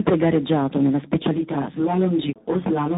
gareggiato nella specialità slalom gigante o slalom